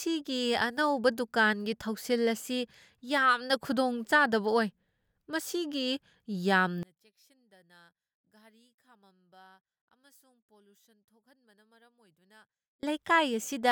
ꯃꯁꯤꯒꯤ ꯑꯅꯧꯕ ꯗꯨꯀꯥꯟꯒꯤ ꯊꯧꯁꯤꯜ ꯑꯁꯤ ꯌꯥꯝꯅ ꯈꯨꯗꯣꯡꯆꯥꯗꯕ ꯑꯣꯏ꯫ ꯃꯁꯤꯒꯤ ꯌꯥꯝꯅ ꯆꯦꯛꯁꯤꯟꯗꯅ ꯒꯥꯔꯤ ꯈꯥꯝꯃꯝꯕ ꯑꯃꯁꯨꯡ ꯄꯣꯂꯨꯁꯟ ꯊꯣꯛꯍꯟꯕꯅ ꯃꯔꯝ ꯑꯣꯏꯗꯨꯅ ꯂꯩꯀꯥꯏ ꯑꯁꯤꯗ